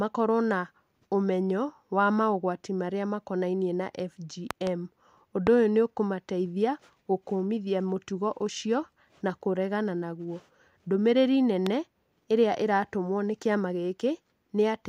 makorwe na ũmenyo wa maũgwati marĩa makonainie na FGM,ũndũ ũyũ nĩũkũmateithia gũkũmithia mũtũgo ũcio na kũrega nauo. Ndũmĩrĩri nene ĩrĩa ĩratũmwo nĩ kĩama gĩkĩ nĩatĩ